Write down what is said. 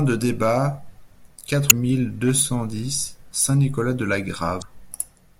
de Débat, quatre-vingt-deux mille deux cent dix Saint-Nicolas-de-la-Grave